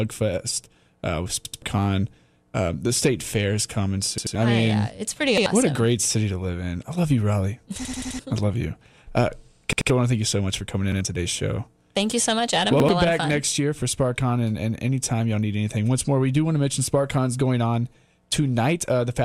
Bugfest, uh, SparkCon, uh, the state fair is coming soon. I oh, mean, uh, yeah, it's pretty awesome. What a great city to live in. I love you, Raleigh. I love you. Uh, I want to thank you so much for coming in on today's show. Thank you so much, Adam. Welcome back next year for SparkCon, and, and anytime y'all need anything. Once more, we do want to mention SparkCon's going on tonight. Uh, the